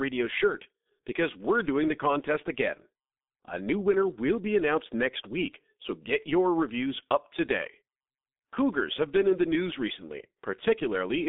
Radio shirt, because we're doing the contest again. A new winner will be announced next week so get your reviews up today. Cougars have been in the news recently, particularly